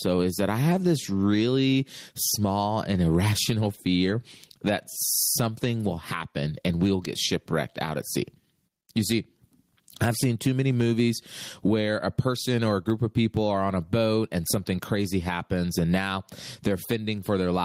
so is that I have this really small and irrational fear that something will happen and we'll get shipwrecked out at sea. You see, I've seen too many movies where a person or a group of people are on a boat and something crazy happens, and now they're fending for their